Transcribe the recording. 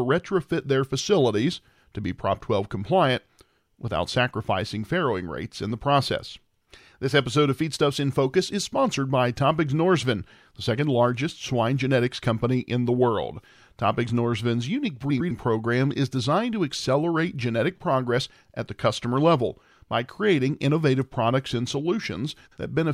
retrofit their facilities to be Prop 12 compliant without sacrificing farrowing rates in the process. This episode of Feedstuffs in Focus is sponsored by Topigs Norsvin, the second largest swine genetics company in the world. Topigs Norsvin's unique breeding program is designed to accelerate genetic progress at the customer level by creating innovative products and solutions that